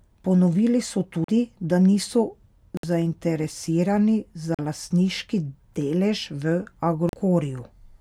Ponovili so tudi, da niso zainteresirani za lastniški delež v Agrokorju.